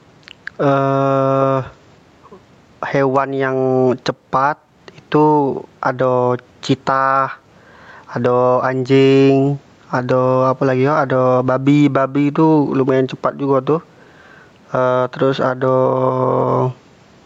hewan yang cepat itu ado citah, ado anjing, ado apo lagi yo ado babi, bai tu lumayan cepat jugo tu terus ado- o-